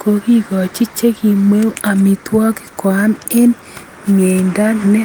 Kokikochi chekimweu amitwokik koam en myeenta ne